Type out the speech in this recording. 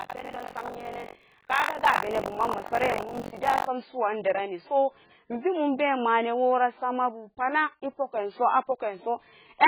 pen madon sannyenan nolamushi da samsuran so nola vet mon ben yem pana ipuken su